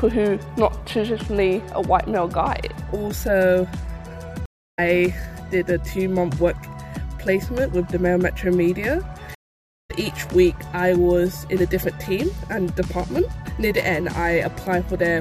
who not traditionally a white male guy. Also, I did a two month work placement with the Mail Metro Media and each week I was in a different team and department. Near the end, I applied for their